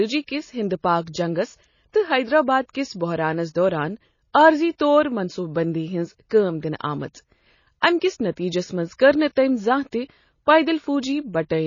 کس ہِنٛدپاک جنٛگس تہٕ حیدرٛآباد کِس بۄحرانس دوران عٲرضی طور منٛصوبہٕ بنٛدی ہنز كٲم دِنہٕ آمٕژ ، اَمہِ کِس نٔتیٖجس منٛز کٔر نہٕ تٔمۍ زانٛہہ تہِ پیدَل فوجی بٹالِینٕچ